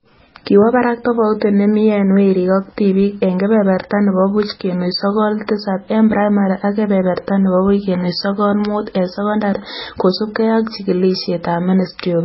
Kiwo barak tofauti nemii eng werik ak tibiik eng kebeberta nebo buch kenuch sokol tisab eng primary ak kebeberta nebo buch kenuch sokol muut eng secondary kosubkei ak jikilisietab Ministry of